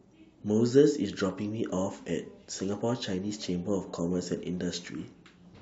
Moses IS dropping Me off At Singapore Chinese Chamber of Commerce and Industry